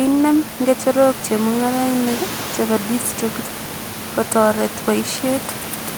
Koinem ngecherok chemungarainik chepo district kotoret poisheet